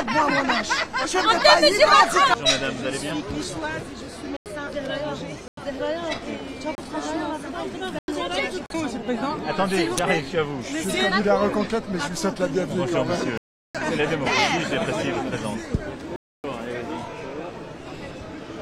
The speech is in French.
Aide-moi mon ange. Je ne peux pas y Bonjour madame, vous allez bien Je suis je suis médecin Attendez, j'arrive, je suis à vous. Je suis comme la reconquête, mais je vous souhaite la bienvenue. Bonjour monsieur, c'est la démocratie, Je votre présence. Bonjour.